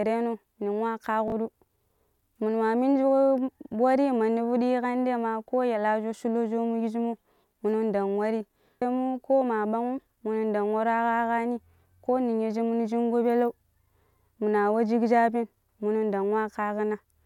no nen wa kaakuru ne ma miniji wa wari mandi pidi kan te ma ko ya la jo lo shilo mo yi giji mo minun ɗang warii mu ko mu a ɓan'um niinun nɗang wara kaƙaani ko ninya shi min shinko peleu minu a wa shik shaabim minun nɗang ƙaaƙina